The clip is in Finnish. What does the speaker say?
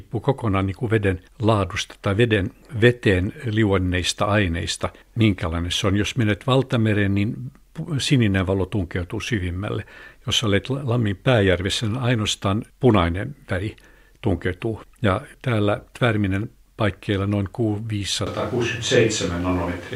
riippuu kokonaan niin kuin veden laadusta tai veden, veteen liuenneista aineista, minkälainen se on. Jos menet valtamereen, niin sininen valo tunkeutuu syvimmälle. Jos olet Lammin pääjärvessä, niin ainoastaan punainen väri tunkeutuu. Ja täällä Tvärminen paikkeilla noin 567 nanometriä